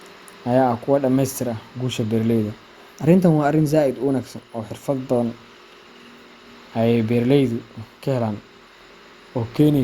ah kuwa dhameystira guusha beeralayda. Arintan waa arin zaid u wanagsan oo xirfad badan ayey beraleydu kahelan oo kenesa